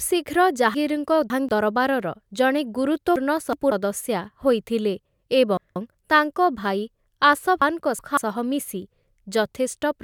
ଶୀଘ୍ର ଜାହାଙ୍ଗୀର୍‍ଙ୍କ ଦରବାରର ଜଣେ ଗୁରୁତ୍ୱପୂର୍ଣ୍ଣ ସଦସ୍ୟା ହୋଇଥିଲେ ଏବଂ ତାଙ୍କ ଭାଇ ଆସଫ୍ ଖାନ୍‍ଙ୍କ ସହ ମିଶି ଯଥେଷ୍ଟ